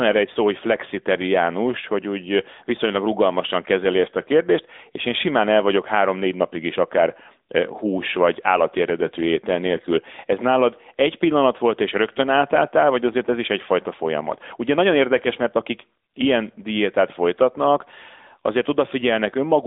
erre egy szó, hogy flexiteriánus, hogy úgy viszonylag rugalmasan kezeli ezt a kérdést, és én simán el vagyok három-négy napig is akár eh, hús vagy állati eredetű étel nélkül. Ez nálad egy pillanat volt, és rögtön átálltál, vagy azért ez is egyfajta folyamat? Ugye nagyon érdekes, mert akik ilyen diétát folytatnak, azért odafigyelnek